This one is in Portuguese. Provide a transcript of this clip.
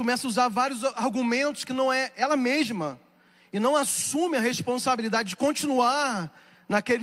começa a usar vários argumentos que não é ela mesma e não assume a responsabilidade de continuar naquele